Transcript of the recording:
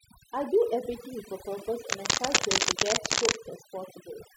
I do everything with a purpose and I try to have the best strokes as possible